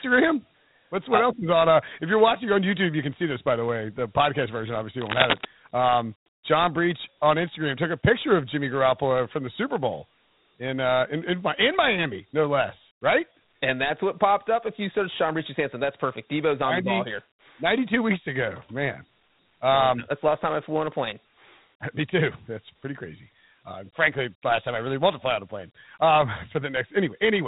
Instagram? What's uh, what uh, else is on? Uh, if you're watching on YouTube, you can see this. By the way, the podcast version obviously won't have it. Um, John Breech on Instagram took a picture of Jimmy Garoppolo from the Super Bowl in uh in in, in Miami, no less, right? And that's what popped up. If you search Sean Breech's Sanson, that's perfect. Debo's on 90, the ball here. 92 weeks ago, man. Um, that's the last time I flew on a plane. Me too. That's pretty crazy. Uh, frankly, last time I really wanted to fly on a plane um, for the next. Anyway, anyway,